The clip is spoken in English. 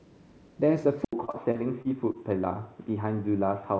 there is a food court selling seafood Paella behind Zula's house